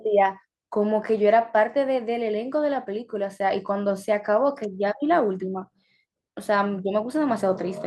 sentía como que yo era parte de- del elenco de la película, o sea, y cuando se acabó, que ya vi la última, o sea, yo me puse demasiado triste,